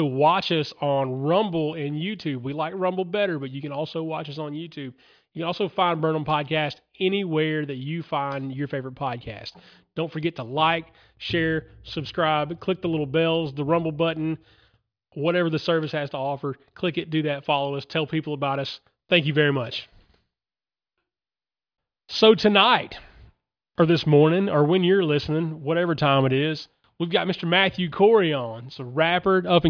watch us on Rumble and YouTube. We like Rumble better, but you can also watch us on YouTube. You can also find Burnham Podcast anywhere that you find your favorite podcast. Don't forget to like, share, subscribe, click the little bells, the Rumble button, whatever the service has to offer. Click it, do that, follow us, tell people about us. Thank you very much. So, tonight or this morning or when you're listening, whatever time it is, we've got Mr. Matthew Cory on. He's a rapper, up and